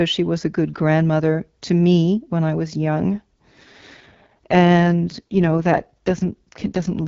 she was a good grandmother to me when I was young. And, you know, that doesn't doesn't